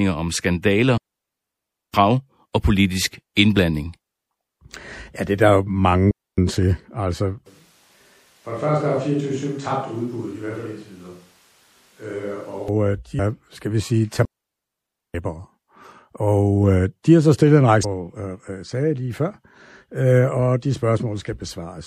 om skandaler, trav og politisk indblanding? Ja, det er der jo mange grunde til. Altså, for det første har 24-7 tabt udbuddet, i hvert fald indtil videre. Øh, og øh, de være, skal vi sige, tabere. Og øh, de har så stillet en række Ramskov øh, øh, sagde lige før, øh, og de spørgsmål skal besvares.